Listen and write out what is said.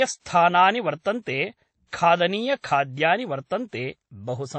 दर्शनीयस्थानानि वर्तन्ते खादनीयखाद्यानि वर्तन्ते बहु